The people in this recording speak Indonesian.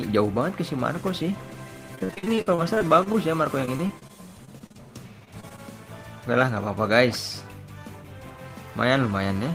jauh banget ke si Marco sih tapi ini kalau nggak salah bagus ya Marco yang ini Oke lah nggak apa-apa guys lumayan lumayan ya